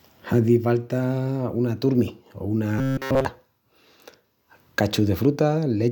Hazi falta una turmi o una picaora. Cachus de fruta,